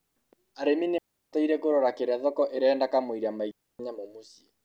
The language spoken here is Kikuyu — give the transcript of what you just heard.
arĩmi nimabataire kũrora kĩrĩa thoko ĩrenda kamũira maigĩte nyamũ mũcĩĩ